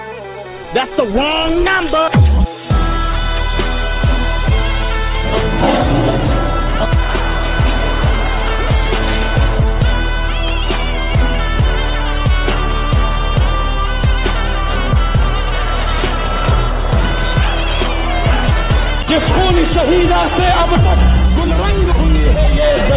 That's the wrong number. जिस खूनी शहीदा से अब तक गुलरंग हुई है ये